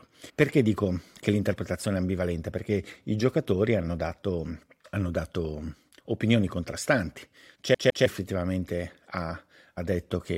Perché dico che l'interpretazione è ambivalente? Perché i giocatori hanno dato hanno dato opinioni contrastanti. C'è effettivamente ha, ha detto